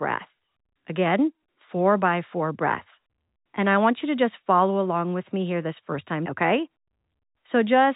breath. Again, four by four breath. And I want you to just follow along with me here this first time, okay? So just,